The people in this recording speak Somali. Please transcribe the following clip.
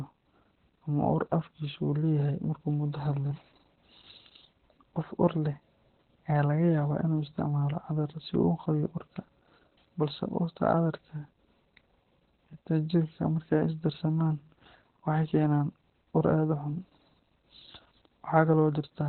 ama uu afkiisu ur leeyahay markuu muddo hadlin. Qof ur leh ayaa laga yaabaa inuu isticmaalo cadar si uu u qariyo urka, balse urta cadarka iyo ta jirka markay is darsamaan, waxay keenaan ur aad u xun. Waxa kale oo jirta in